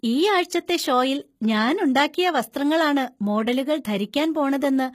ഈ ആഴ്ചത്തെ ഷോയിൽ ഞാൻ ഉണ്ടാക്കിയ വസ്ത്രങ്ങളാണ് മോഡലുകൾ ധരിക്കാൻ പോണതെന്നു